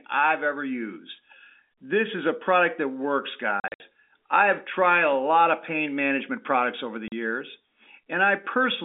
I've ever used. This is a product that works, guys. I have tried a lot of pain management products over the years, and I personally